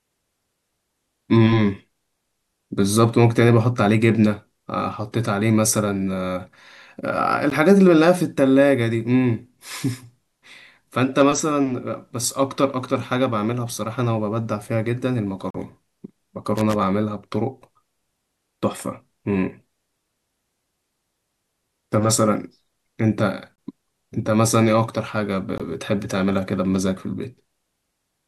امم بالظبط ممكن تلاقيني بحط عليه جبنة آه، حطيت عليه مثلا آه، آه، الحاجات اللي بنلاقيها في التلاجة دي امم فانت مثلا بس اكتر اكتر حاجة بعملها بصراحة انا وببدع فيها جدا المكرونة المكرونة بعملها بطرق تحفة امم انت مثلا انت انت مثلا ايه اكتر حاجة ب- بتحب تعملها كده بمزاج في البيت